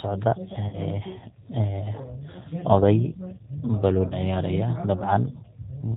kasocda ee ee, odey banoni ciyaraya dabcan,